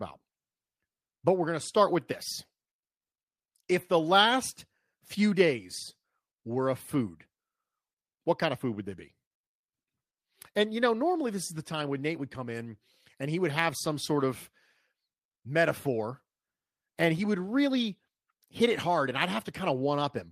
about. But we're going to start with this. If the last few days were a food, what kind of food would they be? And you know, normally this is the time when Nate would come in and he would have some sort of metaphor and he would really hit it hard and I'd have to kind of one up him.